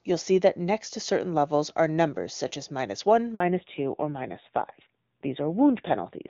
you'll see that next to certain levels are numbers such as minus 1, minus 2, or minus 5. These are wound penalties,